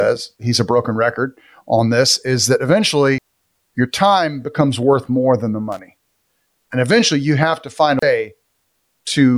says, he's a broken record on this, is that eventually your time becomes worth more than the money. And eventually you have to find way to